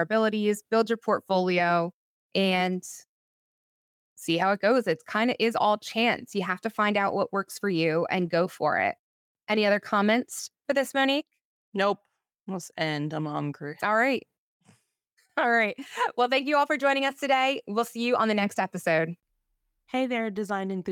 abilities, build your portfolio, and see how it goes. It's kind of is all chance. You have to find out what works for you and go for it. Any other comments for this, Monique? Nope. Let's end. I'm hungry. All right. All right. Well, thank you all for joining us today. We'll see you on the next episode. Hey there, design